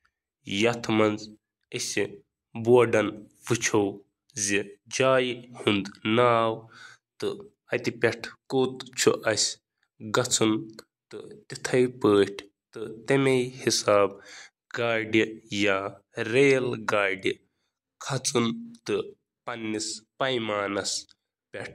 یہِ توقع کٔرِتھ: سِگنل کٔرِو برٛونٛہہ کُن، کھڑا گژھِو، بس رُکاونہٕ خٲطرٕ پیٛار، احتِرام کٔرِو، بسہِ منٛز سوار تہٕ ترٛٲوِو پنٕنۍ سیٹ: اگر مُمکِن آسہِ، پنٕنۍ سیٹ